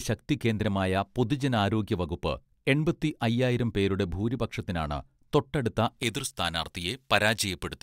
ശക്തികേന്ദ്രമായ പൊതുജനാരോഗ്യവകുപ്പ് എൺപത്തി അയ്യായിരം പേരുടെ ഭൂരിപക്ഷത്തിനാണ് തൊട്ടടുത്ത എതിർസ്ഥാനാർഥിയെ പരാജയപ്പെടുത്തിയത്